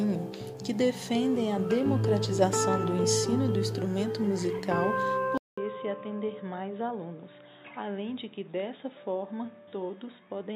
que defendem a democratização do ensino do instrumento musical por esse atender mais alunos, além de que dessa forma todos podem